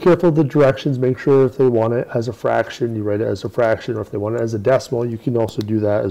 careful of the directions. Make sure if they want it as a fraction, you write it as a fraction, or if they want it as a decimal, you can also do that as